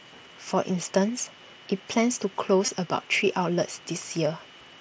for instance IT plans to close about three outlets this year